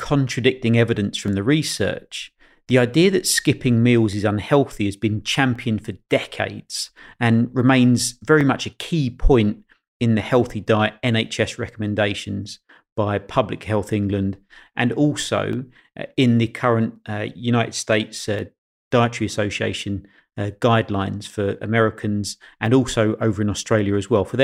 contradicting evidence from the research, the idea that skipping meals is unhealthy has been championed for decades and remains very much a key point in the Healthy Diet NHS recommendations by Public Health England and also uh, in the current uh, United States uh, Dietary Association uh, guidelines for Americans and also over in Australia as well for their